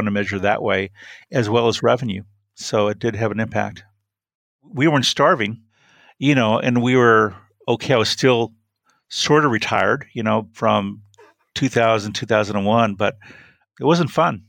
want to measure that way, as well as revenue. So it did have an impact. We weren't starving, you know, and we were okay. I was still sort of retired, you know, from 2000, 2001, but it wasn't fun.